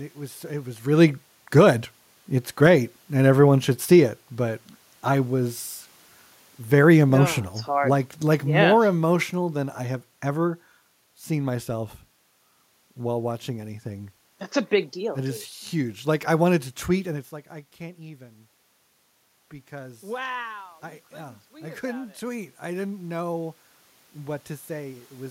it was it was really good it's great and everyone should see it but i was very oh, emotional like like yeah. more emotional than i have ever seen myself while watching anything. That's a big deal. It is huge. Like I wanted to tweet, and it's like I can't even because wow, I couldn't I couldn't tweet. I didn't know what to say. It was